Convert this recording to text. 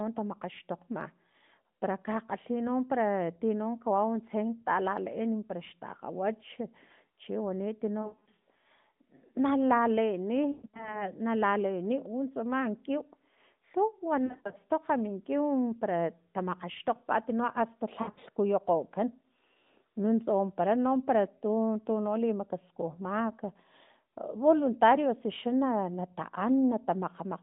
tamakgaxtokgma para ka kgalhi tino para tino kawau tse talaleen parax takgawach chiwanit no pus nalaleeni nalaleeni utsama kiw lhuwa na tastokga min kiw para tamakgaxtokgpat asta lhalh kuyukgokan nuntsa wampara no para tu tu no li makaskujmak voluntarios xa na taan